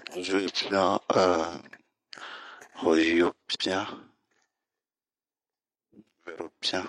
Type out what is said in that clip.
Zue pian a yio pian, vɛro pian.